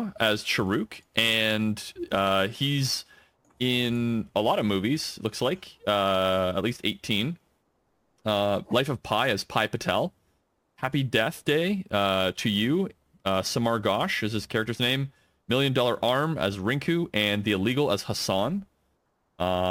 as Charuk, and uh, he's in a lot of movies. Looks like uh, at least 18. Uh, Life of Pi as Pi Patel. Happy Death Day uh, to you. Uh, Samar Ghosh is his character's name. Million Dollar Arm as Rinku and The Illegal as Hassan.